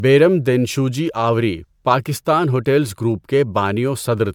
Bairam Dinshawji Avari Pakistan hotels group کے بانی و صدر